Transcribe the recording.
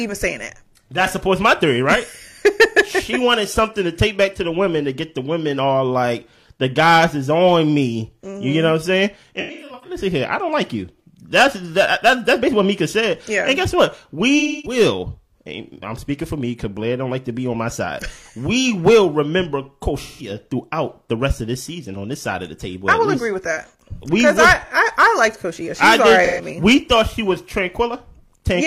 even saying that? That supports my theory, right? she wanted something to take back to the women to get the women all like, the guys is on me. Mm-hmm. You know what I'm saying? And Mika, like, listen here, I don't like you. That's that, that that's basically what Mika said. Yeah. And guess what? We will I'm speaking for me because Blair don't like to be on my side. We will remember Koshia throughout the rest of this season on this side of the table. I will least. agree with that. Because I, I, I liked Koshia. She's I all right me. We thought she was Tranquilla. Tranquilla.